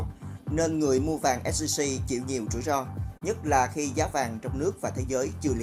nên người mua vàng SJC chịu nhiều rủi ro, nhất là khi giá vàng trong nước và thế giới chưa